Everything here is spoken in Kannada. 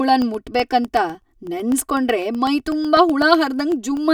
ಹುಳನ್ ಮುಟ್ಬೇಕಂತ ನೆನಸ್ಕೊಂಡ್ರೇ ಮೈತುಂಬಾ ಹುಳಾಹರ್ದ್ಹಂಗ್ ಜುಂ